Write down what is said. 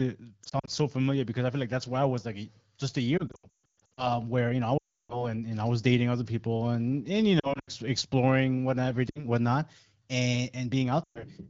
sounds so familiar because I feel like that's where I was like just a year ago um, where you know I was and, and I was dating other people and and you know and ex- exploring what everything whatnot and and being out